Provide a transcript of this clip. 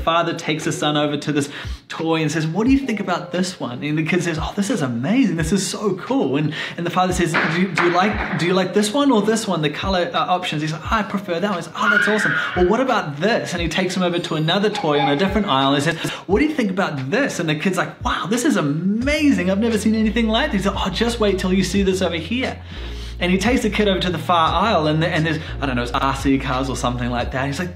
father takes the son over to this toy and says, what do you think about this one? And the kid says, oh, this is amazing. This is so cool. And, and the father says, do you, do you like do you like this one or this one? The color uh, options. He's like, I prefer that one. He's like, oh, that's awesome. Well, what about this? And he takes him over to another toy on a different aisle and says, what do you think about this? And the kid's like, wow, this is amazing. I've never seen anything like this. He's like, oh, just wait till you see this over here. And he takes the kid over to the far aisle and, the, and there's, I don't know, it's RC cars or something like that. He's like,